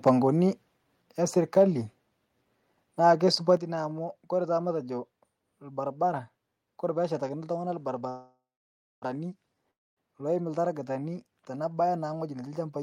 mupangoni ee sirkalii naa keisupati naa amu koree taa matejo lbarbaraa kore peeshetakini ltungana lbarbarani loim ltaragitani tenebayaa naa nghoji netii lshampai